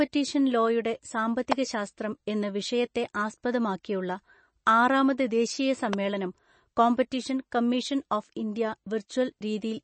competition ലോയുടെ സാമ്പത്തികശാസ്ത്രം എന്ന വിഷയത്തെ ആസ്പദമാക്കിയുള്ള ആറാമത് ദേശീയ സമ്മേളനം competition commission of India virtual രീതിയിൽ